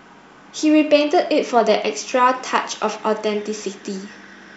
he repainted it for that extra touch of authenticity